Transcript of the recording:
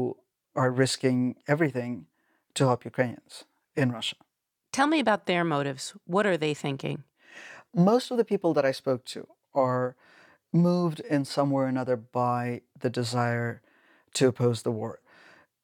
are risking everything to help Ukrainians in Russia. Tell me about their motives. What are they thinking? Most of the people that I spoke to are moved in some way or another by the desire to oppose the war.